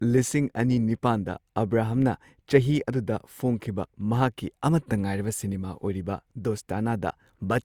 ꯂꯤꯁꯤꯡ ꯑꯅꯤ ꯅꯤꯄꯥꯟꯗ ꯑꯕ꯭ꯔꯥꯍꯝꯅ ꯆꯍꯤ ꯑꯗꯨꯗ ꯐꯣꯡꯈꯤꯕ ꯃꯍꯥꯛꯀꯤ ꯑꯃꯠꯇ ꯉꯥꯏꯔꯕ ꯁꯤꯅꯦꯃꯥ ꯑꯣꯏꯔꯤꯕ ꯗꯣꯁ꯭ꯇꯥꯅꯥꯗ ꯕꯆ꯭ꯆꯟ